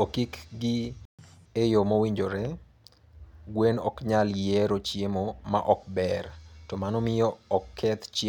okik gi e yo mowinjore, gwen ok nyal yiero chiemo ma ok ber, to mano miyo ok keth chiemo